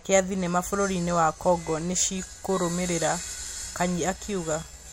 kĩa thenema bũrũri-inĩ wa Kongo nĩcikũrũmĩrĩra," Kanyi akiuga.